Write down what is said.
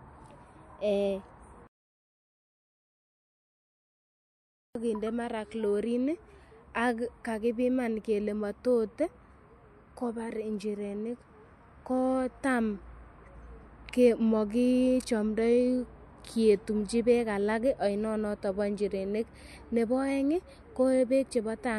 ak kinde mara chlorine ak kagipiman kele motot kobar injirenik. Ko tam komogichomdoi ketumchi beek alak oinonoton bo injirenik. Nebo oeng ko beek che bo